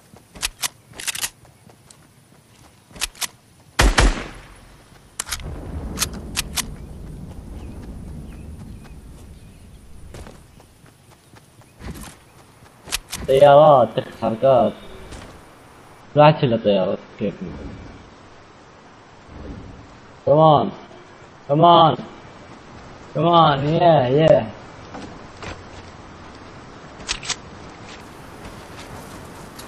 طيارات تخ حركات لا عاد الا طيارات كيف كمان كمان كمان يا يا